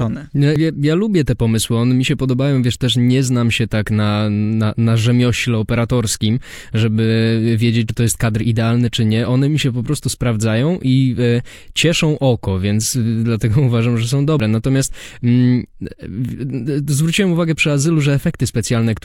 Ja, no, ja, ja lubię te pomysły, one mi się podobają, wiesz, też nie znam się tak na, na, na rzemiośle operatorskim, żeby wiedzieć, czy to jest kadr idealny, czy nie. One mi się po prostu sprawdzają i e, cieszą oko, więc e, dlatego uważam, że są dobre. Natomiast mm, e, zwróciłem uwagę przy Azylu, że efekty specjalne,